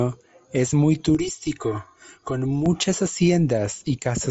es muy turístico con muchas haciendas y casas